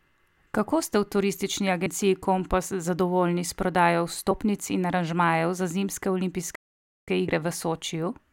Kako ste v turistični agenciji Kompas zadovoljni s prodajo vstopnic in aranžmajev za zimske olimpijske igre v Sočiju?